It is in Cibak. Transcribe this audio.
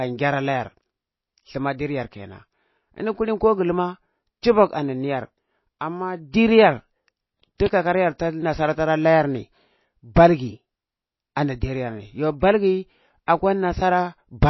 kan gyarakyar thuma diryar kenan in kulini ko gi luma chibok ani niyar ama diryar ti kakarya ti naasara tara layar ni balgi ani yarni yo balgi akwa naasara barak